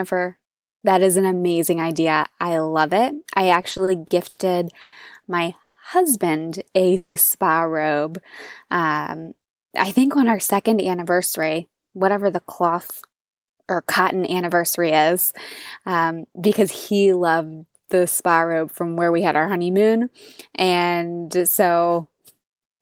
Jennifer that is an amazing idea. I love it. I actually gifted my husband a spa robe. Um, I think on our second anniversary, whatever the cloth or cotton anniversary is, um, because he loved the spa robe from where we had our honeymoon. And so